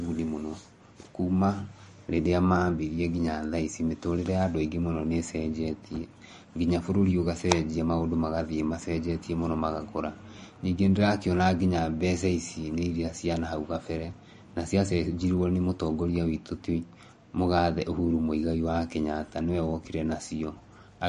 kĩguni mũno, kuuma rĩrĩa mambirie nginya thaa ici, mĩtũrĩre ya andũ aingĩ mũno nĩ ĩcenjetie. Nginya bũrũri ũgacenjia, maũndũ magathiĩ macenjetie mũno magakũra. Ningĩ nĩ ndĩrakĩona nginya mbeca ici nĩ irĩa cia nahau gabere, na ciacenjirwo nĩ mũtongoria witũ ti mũgathe Uhuru Muigai wa Kenyatta, nĩwe wokire nacio